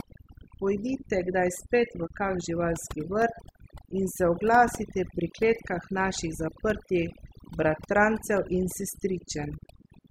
Pojdite kdaj spet v kak živalski vrt in se oglasite pri kletkah naših zaprtih bratrancev in sestričen.